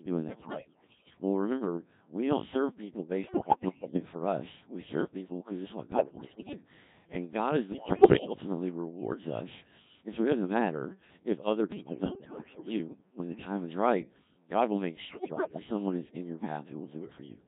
doing that for me. Well, remember, we don't serve people based on what they can do for us. We serve people because it's what God told us to do. And God is the one that ultimately rewards us. And so it doesn't matter if other people don't do it for you. When the time is right, God will make sure that someone is in your path who will do it for you.